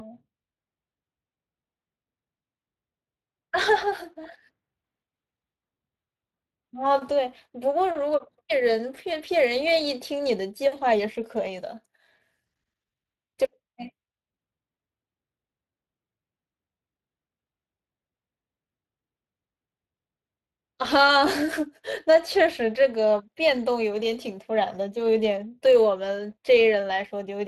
嗯，哦，对，不过如果骗人骗骗人愿意听你的计划也是可以的哎啊，那确实这个变动有点挺突然的，就有点对我们 J 人来说就有